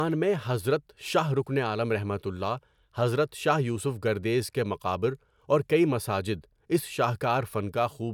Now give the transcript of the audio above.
میں حضرت شاہ رکن عالم ؒ حضرت شاہ یوسف گردیز کے مقابر اور کئ مساجد اس شاہکار فن کا